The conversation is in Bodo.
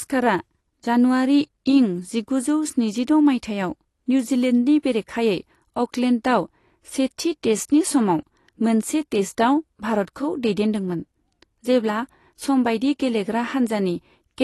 गाभास्कारआ जानुवारि इं जिगुजौ स्निजिद' माइथायाव निउजिलेन्दनि बेरेखायै अ'कलेन्दआव सेथि टेस्तनि समाव मोनसे टेस्ताव भारतखौ दैदनदोंमोन, जेब्ला समबाइदि गेलेग्रा हानजानि